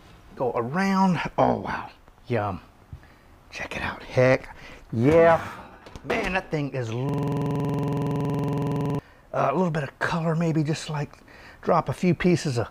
Go around. Oh wow, yum. Check it out, heck yeah. Man, that thing is loaded uh, a little bit of color maybe, just like drop a few pieces of